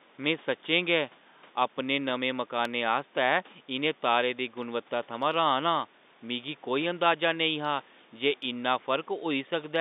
में सच्चें गै अपने नमें मकानै आस्तै इʼनें तारें दी गुणवत्ता थमां र्‌हान आं। मिगी कोई अंदाजा नेईं हा जे इन्ना फर्क होई सकदा